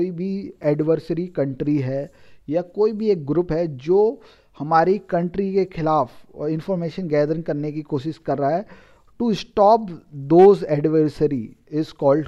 भी adversary country है या कोई भी एक ग्रुप है जो हमारी कंट्री के खिलाफ इंफॉर्मेशन गैदरिंग करने की कोशिश कर रहा है to stop those adversary is called